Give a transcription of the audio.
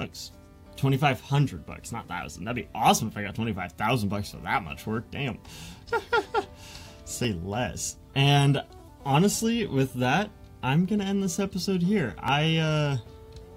bucks. 2,500 bucks, not 1,000. That'd be awesome if I got 25,000 bucks for that much work. Damn. Say less. And honestly, with that, I'm going to end this episode here. I, uh,